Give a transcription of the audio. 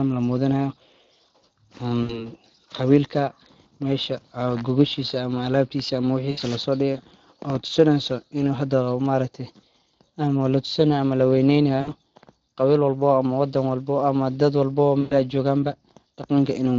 lamujinayo oo qawilka alabtisa ama wxisa lasodige oo tusinayo in hda maaragte ama laweyneyni hayo qawil walbo ama wadan walbo ama dad walbo daqana uin uu